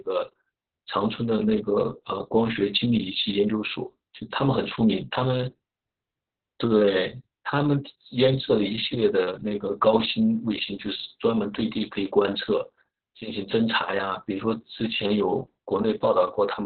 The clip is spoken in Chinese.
个长春的那个呃光学精密仪器研究所，就他们很出名，他们对，他们研制了一系列的那个高新卫星，就是专门对地可以观测、进行侦查呀。比如说，之前有国内报道过，他们